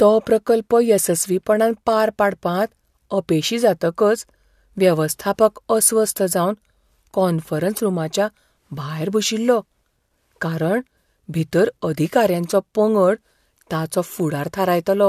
तो प्रकल्प येसस्वीपणान पार पाडपांत अपेशी जातकच वेवस्थापक अस्वस्थ जावन कॉन्फरन्स रूमाच्या भायर बशिल्लो. कारण भितर अधिकाऱ्यांचो पंगड ताचो फुडार थारायतालो.